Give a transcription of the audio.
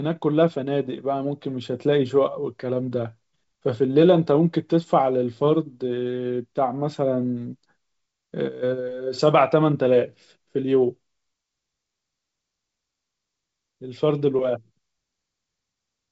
هناك كلها فنادق بقى ممكن مش هتلاقي شقق والكلام ده ففي الليله انت ممكن تدفع للفرد اه، بتاع مثلا اه، سبع تمن تلاف في اليوم الفرد الواحد